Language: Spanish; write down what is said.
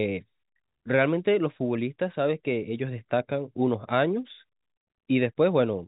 realmente los futbolistas, sabes que ellos destacan unos años. Y después, bueno,